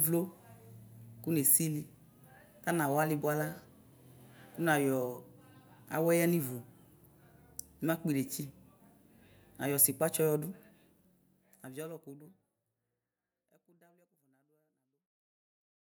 kunesiti kunawali bʋala kunayɔ awɛya nʋ ivʋ nakpidetsi nayɔ ɔsikpatsɔ yɔdʋ navi ɔlɔkʋdʋ ɛkudawliɛ ku wafɔ nadʋɛ ku nadʋ